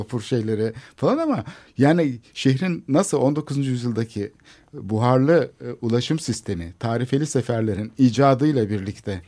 vapur şeyleri falan ama yani şehrin nasıl 19. yüzyıldaki buharlı e, ulaşım sistemi, tarifeli seferlerin icadıyla birlikte